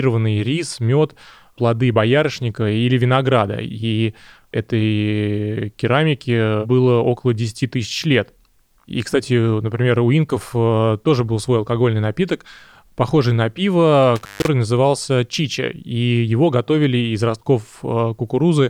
рис, мед, плоды боярышника или винограда. И этой керамике было около 10 тысяч лет. И, кстати, например, у инков э, тоже был свой алкогольный напиток, похожий на пиво, назывался чича, и его готовили из ростков э, кукурузы